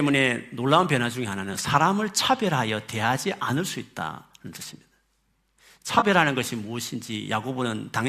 때문에 놀라운 변화 중에 하나는 사람을 차별하여 대하지 않을 수 있다는 뜻입니다. 차별하는 것이 무엇인지 야고보는